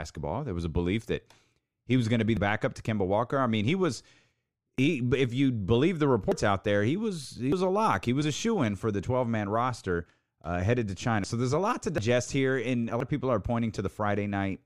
basketball. There was a belief that he was going to be the backup to Kemba Walker. I mean, he was. He, if you believe the reports out there, he was he was a lock. He was a shoe in for the 12 man roster uh, headed to China. So there's a lot to digest here, and a lot of people are pointing to the Friday night